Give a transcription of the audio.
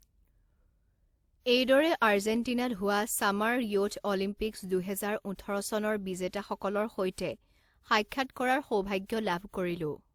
এইদৰে আৰ্জেণ্টিনাত হোৱা ছামাৰ ইয়থ অলিম্পিকছ দুহেজাৰ ওঠৰ চনৰ বিজেতাসকলৰ সৈতে সাক্ষাৎ কৰাৰ সৌভাগ্য লাভ কৰিলো।